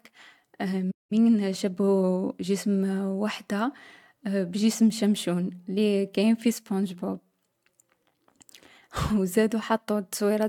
من شبهو جسم وحدة بجسم شمشون لي كاين في سبونج بوب. و زادو حطو تصويرة